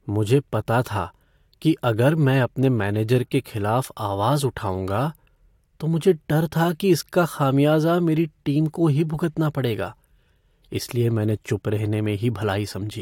मुझे पता था कि अगर मैं अपने मैनेजर के खिलाफ़ आवाज़ उठाऊंगा, तो मुझे डर था कि इसका खामियाजा मेरी टीम को ही भुगतना पड़ेगा, इसलिए मैंने चुप रहने में ही भलाई समझी।